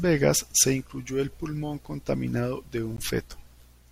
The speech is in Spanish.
Vegas, se incluyó el pulmón contaminado de un feto.